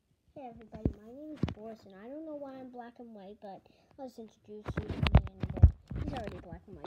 Hey everybody, my name is Boris, and I don't know why I'm black and white, but let's introduce you to Amanda. Uh, he's already black and